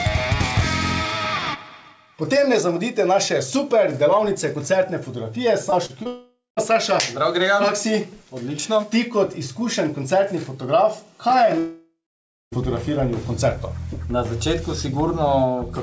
Potem ne zamudite naše super delavnice koncertne fotografije s Sašo Saša. Zdravo, Grega. Kako si? Odlično. Ti kot izkušen koncertni fotograf, kaj je fotografiranju koncertov? Na začetku sigurno,